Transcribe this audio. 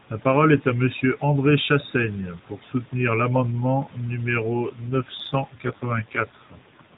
La parole est à Monsieur André Chassaigne, pour soutenir l’amendement numéro neuf cent quatre-vingt-quatre.